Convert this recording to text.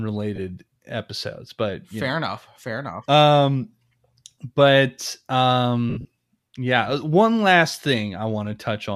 unrelated episodes, but fair know. enough. Fair enough. Um, but um, yeah, uh, one last thing I want to touch